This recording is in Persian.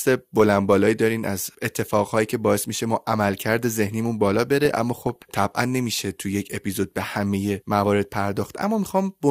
بلند بالایی دارین از اتفاقهایی که باعث میشه ما عملکرد ذهنیمون بالا بره اما خب طبعا نمیشه تو یک اپیزود به همه موارد پرداخت اما میخوام به